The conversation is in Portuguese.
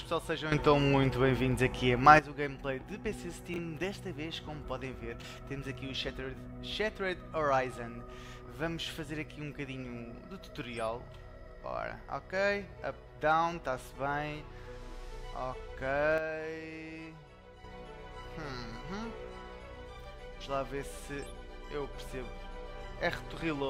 pessoal, sejam então muito bem-vindos aqui a mais um gameplay de PC Steam, desta vez como podem ver temos aqui o Shattered, Shattered Horizon. Vamos fazer aqui um bocadinho do tutorial, bora, ok, up, down, está-se bem, ok, uhum. vamos lá ver se eu percebo, R2 Reload,